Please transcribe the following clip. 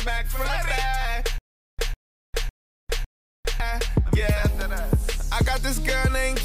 smack from the back. Like yeah. I got this girl named